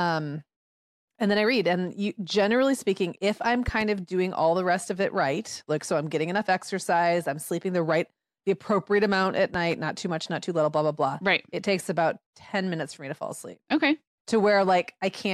Um, and then I read. And you, generally speaking, if I'm kind of doing all the rest of it right, like so I'm getting enough exercise, I'm sleeping the right, the appropriate amount at night, not too much, not too little, blah, blah, blah. Right. It takes about 10 minutes for me to fall asleep. Okay. To where like I can't